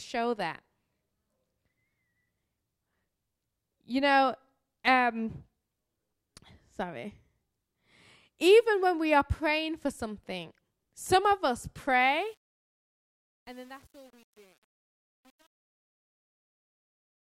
show that. You know, um, sorry. Even when we are praying for something, some of us pray and then that's all we do. We don't move on what we are praying